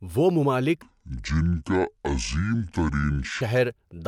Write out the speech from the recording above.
وہ ممالک جن کا عظیم ترین شہر